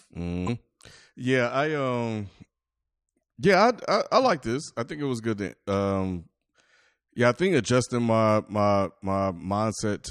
Mm-hmm. Yeah, I um, yeah, I, I, I like this. I think it was good to um yeah, I think adjusting my my my mindset